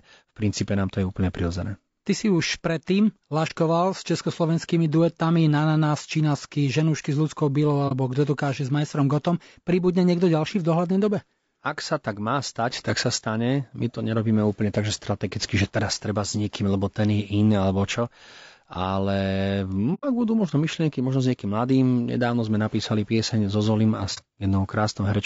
v princípe nám to je úplne prirodzené. Ty si už predtým laškoval s československými duetami na nás čínasky, ženušky s ľudskou bílou alebo kto dokáže s majstrom Gotom. Pribudne niekto ďalší v dohľadnej dobe? Ak sa tak má stať, tak sa stane. My to nerobíme úplne tak, že strategicky, že teraz treba s niekým, lebo ten je iný alebo čo. Ale ak budú možno myšlienky, možno s niekým mladým. Nedávno sme napísali pieseň so Zolim a s jednou krásnou